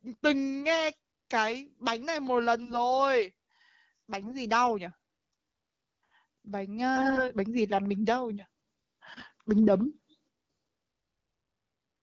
từng nghe cái bánh này một lần rồi bánh gì đau nhỉ bánh ờ, bánh gì làm mình đau nhỉ bánh đấm